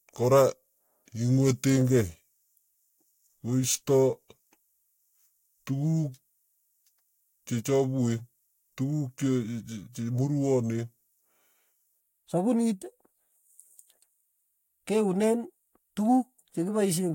kora kemweten kei, koista tukuk che chapuen, tukuk che- che- che purwonen, sapunit keunen tukuk chekipaishen